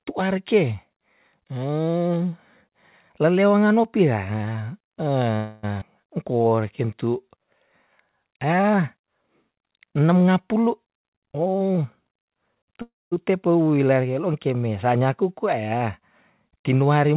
lutua reke la leo ngano pira ha engkwo reken tu ah enem nga pulu, owh tu te pewila reke lo ong ke me sa nyaku kwa ah ti nuari